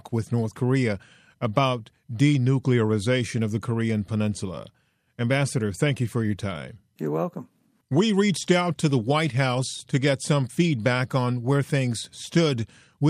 with North Korea about denuclearization of the Korean Peninsula. Ambassador, thank you for your time. You're welcome. We reached out to the White House to get some feedback on where things stood